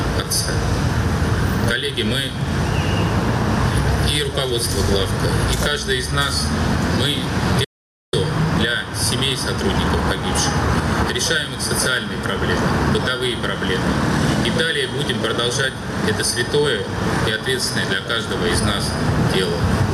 отца. Коллеги, мы и руководство главка. И каждый из нас, мы все для семей сотрудников погибших. Решаем их социальные проблемы, бытовые проблемы. И далее будем продолжать это святое и ответственное для каждого из нас дело.